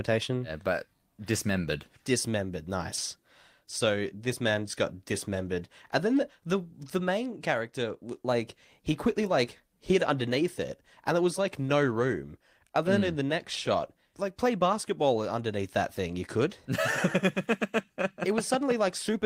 decapitation. Yeah, but dismembered. Dismembered. Nice. So this man's got dismembered, and then the the, the main character like he quickly like hid underneath it, and there was like no room. And then mm. in the next shot, like play basketball underneath that thing. You could. it was suddenly like super